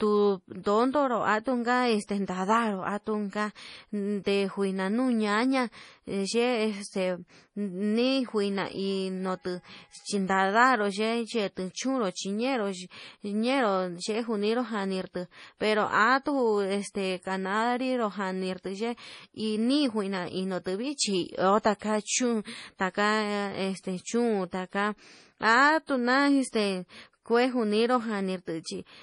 duu tontonro atungai xentadanró agunga denjuña nduni ñaña eye este nijuina, ino'o chinadanro yei yetechunru chiñenro ye'e njuñinru janir pero atuu jana ninró narnite ye'e hinii njuina inirno tenichi ho taka chún taka este chún taka atuu na'a este kuer njuniru jarni tuchí.